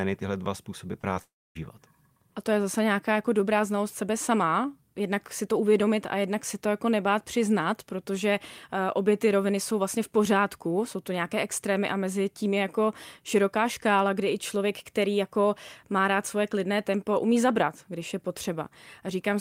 tyhle dva způsoby práce používat. A to je zase nějaká jako dobrá znalost sebe sama, jednak si to uvědomit a jednak si to jako nebát přiznat, protože eh, obě ty roviny jsou vlastně v pořádku, jsou to nějaké extrémy a mezi tím je jako široká škála, kdy i člověk, který jako má rád svoje klidné tempo, umí zabrat, když je potřeba. A říkám